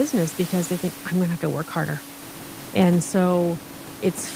business because they think i'm going to have to work harder and so it's